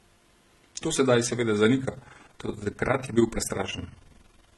To sedaj seveda zanika, toda takrat je bil prestrašen.